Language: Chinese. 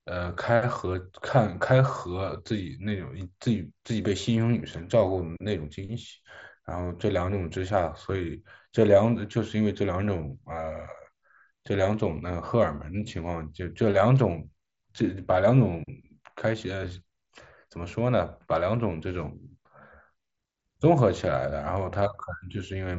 呃，开盒看开盒自己那种自己自己被心仪女神照顾的那种惊喜。然后这两种之下，所以这两就是因为这两种呃，这两种那个荷尔蒙的情况，就这两种，这把两种开始呃怎么说呢？把两种这种综合起来的，然后它可能就是因为